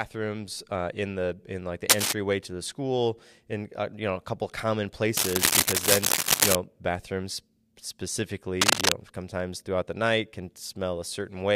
bathrooms, uh, in the in like the entryway to the school, in uh, you know a couple common places because then you know bathrooms specifically, you know, sometimes throughout the night can smell a certain